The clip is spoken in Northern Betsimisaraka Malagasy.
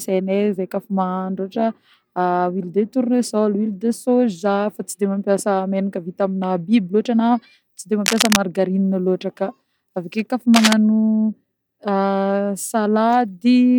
ampeseneh zeh koa fa mahandro ohatra: huile de tournesol, huile de soja fa tsy de mampiasa menaka vita amina biby loatra na tsy de mampiasa margarine loatra ka avy ake koa fa magnano salade